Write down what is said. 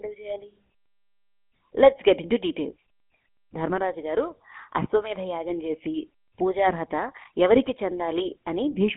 handle చేయాలి let's get into details Dharmaraju గారు అశ్వమేధ యాగం చేసి పూజార్హత ఎవరికి చెందాలి అని